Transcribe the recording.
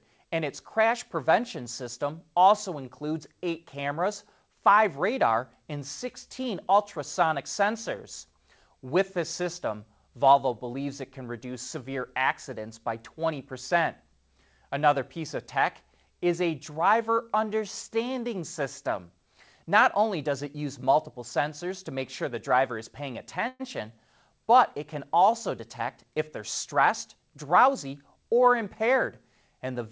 and its crash prevention system also includes eight cameras, five radar, and 16 ultrasonic sensors. With this system, Volvo believes it can reduce severe accidents by 20%. Another piece of tech is a driver understanding system. Not only does it use multiple sensors to make sure the driver is paying attention, but it can also detect if they're stressed, drowsy, or impaired, and the